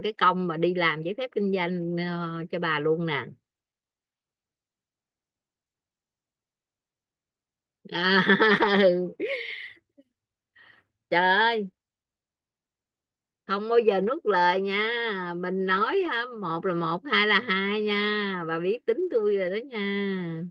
cái công mà đi làm giấy phép kinh doanh ờ, cho bà luôn nè à, trời ơi không bao giờ nuốt lời nha mình nói hả, một là một hai là hai nha bà biết tính tôi rồi đó nha